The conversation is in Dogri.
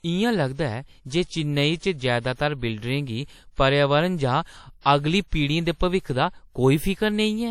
इ'यां लगदा ऐ जे चेन्नई च जैदातर बिल्डरें गी पर्यावरण जां अगली पीढ़ियें दे भविक्खै दा कोई फिकर नेईं ऐ।